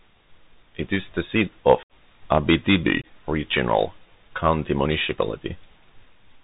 It is the seat of Abitibi Regional County Municipality.